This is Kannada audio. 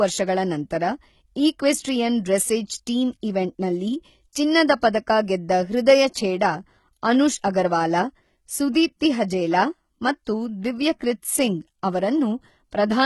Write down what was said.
ವರ್ಷಗಳ ನಂತರ ಈಕ್ವೆಸ್ಟ್ರಿಯನ್ ಡ್ರೆಸ್ಸೇಜ್ ಟೀಮ್ ಈವೆಂಟ್ ನಲ್ಲಿ ಚಿನ್ನದ ಪದಕ ಗೆದ್ದ ಹೃದಯ ಛೇಡಾ, ಅನುಷ್ ಅಗರ್ವಾಲಾ, ಸುದೀಪ್ತಿ ಹಜೇಲಾ ಮತ್ತು ದಿವ್ಯಕ್ರಿತ್ ಸಿಂಗ್ ಅವರನ್ನು